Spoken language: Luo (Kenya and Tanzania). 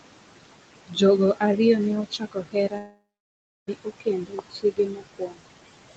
Jogo ariyo ne ochako hera ne okendo chiege mokwongo.